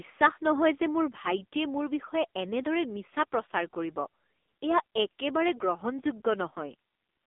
বিশ্বাস নহয় যে মোৰ ভাইটিয়ে মোৰ বিষয়ে এনেদৰে মিছা প্ৰচাৰ কৰিব। এয়া একেবাৰে গ্ৰহণযোগ্য নহয়।